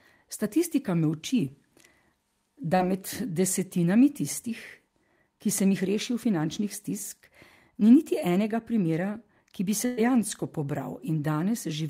Statistika me uči, da med desetinami tistih, ki sem jih rešil finančnih stisk, ni niti enega primera, ki bi se dejansko pobral in danes